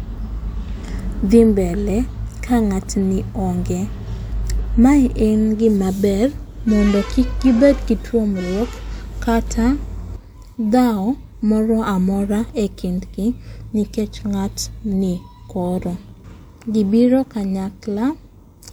dhi mbele ka ng'atni onge. Ma en gima ber, mondo kik gibed gi pogruok. Kata dhawo moro amora e kind gi, nikech ng'atni koro. Gibiro kanyakla